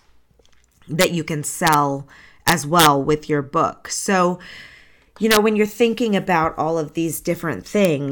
that you can sell as well with your book. So, you know when you're thinking about all of these different things